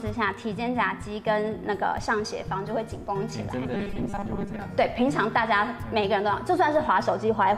之下，提肩胛肌跟那个上斜方就会紧绷起来。真的，平常就会这样。对，平常大家每个人都，就算是滑手机滑一